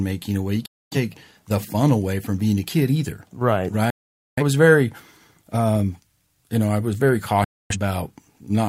making away. You take the fun away from being a kid either. Right. Right. was very, um, you know, I was very cautious about not